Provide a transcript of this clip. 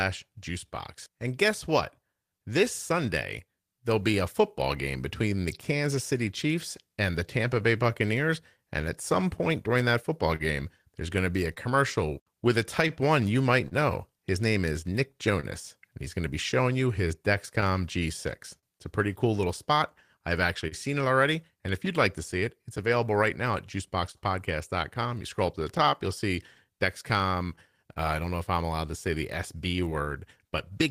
juicebox. And guess what? This Sunday, there'll be a football game between the Kansas City Chiefs and the Tampa Bay Buccaneers. And at some point during that football game, there's going to be a commercial with a type 1 you might know. His name is Nick Jonas, and he's going to be showing you his Dexcom G6. It's a pretty cool little spot. I've actually seen it already. And if you'd like to see it, it's available right now at juiceboxpodcast.com. You scroll up to the top, you'll see Dexcom uh, I don't know if I'm allowed to say the SB word, but big